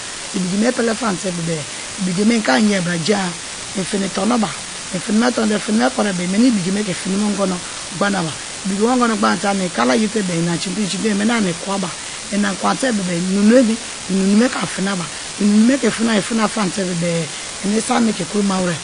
ibike me pele famate bebe-e ibike i ke ani yea bra jein-a i fini tono ba i fini me tonote finime kokrie be-e i meni ibike me ke finime ongono gbanaba ibike me ongona gbanate ani kala ye te-e i ani sini te i ani sin te-e meni ani kwaba i ani kwa te bebe-e nunu emi i nunu me ke ani finaba, i munu me ke fina-fina famate-e i isam me ke kuroma were.